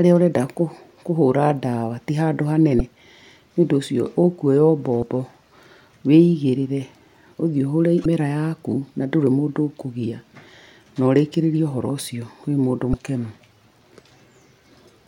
harĩa urenda kũ kũhũra ndawa ti handũ hanene. Nĩũndũ ũcio ũkuoya o mbombo wĩigĩrĩre, ũthiĩ ũhũre mĩmera yaku, na ndũrĩ mũndũ ũkũgia, na ũrĩkĩrĩrie ũhoro ũcio wĩ mũndũ mũkenu.